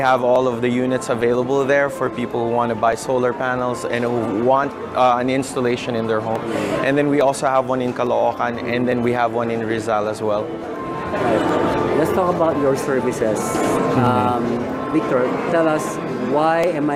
have all of the units available there for people who want to buy solar panels and who want uh, an installation in their home. And then we also have one in Caloocan and then we have one in Rizal as well. Let's talk about your services. Mm-hmm. Um, Victor, tell us why am I